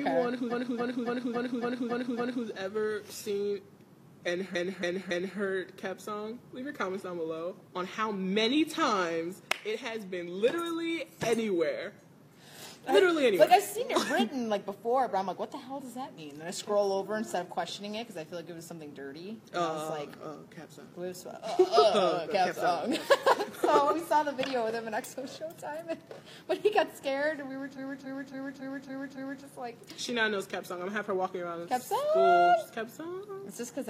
like, "Okay." Everyone who's ever seen and heard Cap song, leave your comments down below on how many times it has been literally anywhere literally anywhere. Like I've seen it written like before, but I'm like, what the hell does that mean? And I scroll over instead of questioning it because I feel like it was something dirty. And uh, I was oh, like, oh, caps on. We was, uh, uh, caps so we saw the video with him in EXO Showtime, and when he got scared, we were just like, she now knows caps Song. I'm gonna have her walking around caps school. Just caps It's just because